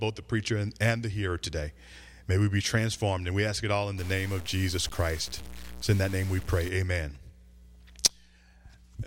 both the preacher and, and the hearer today. May we be transformed, and we ask it all in the name of Jesus Christ. It's in that name we pray. Amen.